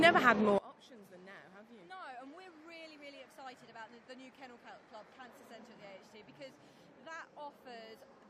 never had more options than now have you no and we're really really excited about the, the new kennel club cancer centre at the aht because that offers